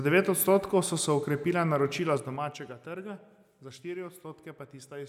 devet odstotkov so se okrepila naročila z domačega trga, za štiri odstotke pa tista